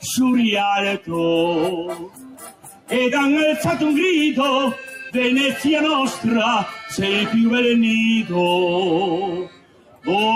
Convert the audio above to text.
su Rialto ed hanno alzato un grido Venezia nostra sei più bel nido